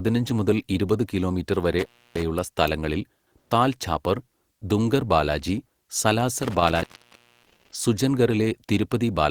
പതിനഞ്ച് മുതൽ ഇരുപത് കിലോമീറ്റർ വരെ അകലെയുള്ള സ്ഥലങ്ങളിൽ താൽ ഛാപ്പർ, ദുംഗർ ബാലാജി, സലാസർ സുജൻഗറിലെ തിരുപ്പതി